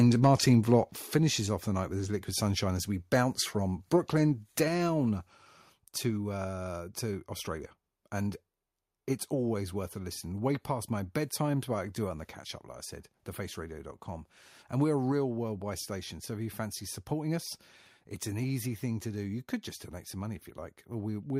and Martin Vlot finishes off the night with his Liquid Sunshine as we bounce from Brooklyn down to uh, to Australia. And it's always worth a listen. Way past my bedtime, but I do it on the catch up, like I said, thefaceradio.com. And we're a real worldwide station, so if you fancy supporting us, it's an easy thing to do. You could just donate some money if you like. We, would